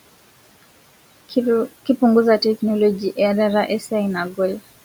Kipunguza teknoloji etaata esiai nagol